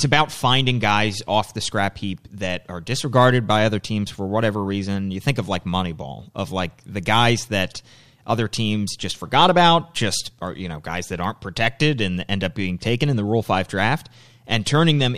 about finding guys off the scrap heap that are disregarded by other teams for whatever reason. You think of like Moneyball, of like the guys that other teams just forgot about, just are you know guys that aren't protected and end up being taken in the Rule Five draft, and turning them